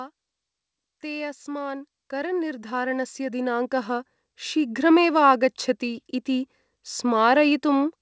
ते अस्मान् करनिर्धारणस्य दिनाङ्कः शीघ्रमेव आगच्छति इति स्मारयितुम्